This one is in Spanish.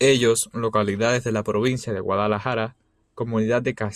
ellos localidades de la provincia de Guadalajara, comunidad de